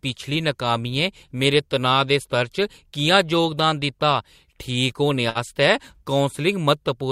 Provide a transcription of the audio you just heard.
पिछली नाकामियें मेरे तनाऽ दे स्तर च किʼयां योगदान दित्ता। ठीक होने आस्तै कौंसलिङ म्हत्तवपूर्ण